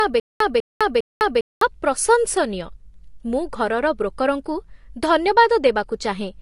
ରକ୍ଷଣାବେକ୍ଷଣ ତାହା ପ୍ରଶଂସନୀୟ! ମୁଁ ଘରର ବ୍ରୋକର୍‌ଙ୍କୁ ଧନ୍ୟବାଦ ଦେବାକୁ ଚାହେଁ